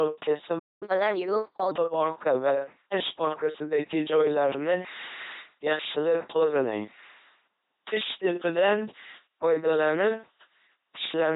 cho'tkasi bilan yuvib, old, orqa va tish orasidagi joylarni yaxshilab tozalang. Tish ipidan foydalanib, tishlar